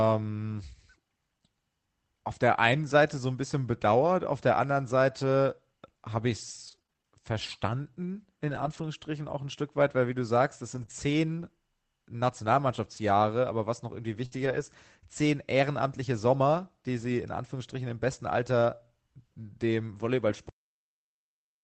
ähm, auf der einen Seite so ein bisschen bedauert, auf der anderen Seite habe ich es verstanden, in Anführungsstrichen auch ein Stück weit, weil wie du sagst, das sind zehn Nationalmannschaftsjahre, aber was noch irgendwie wichtiger ist, zehn ehrenamtliche Sommer, die sie in Anführungsstrichen im besten Alter dem Volleyballsport